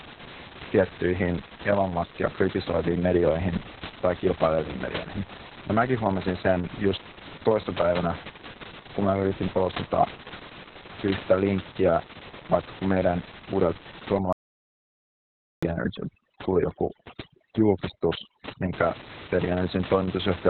tiettyihin Elon Muskia kritisoiviin medioihin tai kilpaileviin medioihin. Ja mäkin huomasin sen just toissapäivänä, kun mä yritin postata yhtä linkkiä, vaikka kun meidän uudelta suomalaisen Energy tuli joku julkistus, minkä Steady Energyn toimitusjohtaja